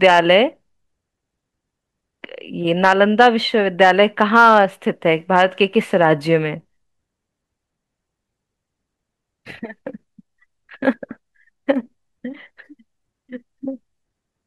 ये नालंदा विश्वविद्यालय कहाँ स्थित है भारत के किस राज्य में